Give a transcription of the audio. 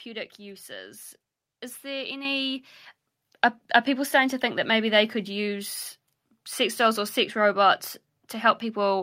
therapeutic uses? Is there any are, are people starting to think that maybe they could use sex dolls or sex robots to help people